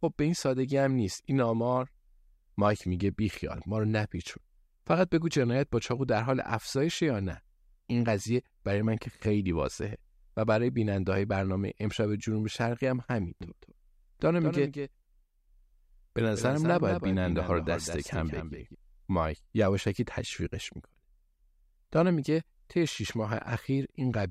خب به این سادگی هم نیست این آمار مایک میگه بیخیال ما رو نپیچون فقط بگو جنایت با چاقو در حال افزایش یا نه این قضیه برای من که خیلی واضحه و برای بیننده های برنامه امشب جنوب شرقی هم همینطور دانا میگه به نظرم نباید بیننده ها رو دست کم بگیریم مایک یواشکی تشویقش میکنه دانا میگه طی شیش ماه اخیر این قبیل